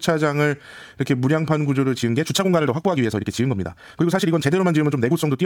주차장을 이렇게 무량판 구조로 지은 게 주차 공간을 더 확보하기 위해서 이렇게 지은 겁니다. 그리고 사실 이건 제대로만 지으면 좀 내구성도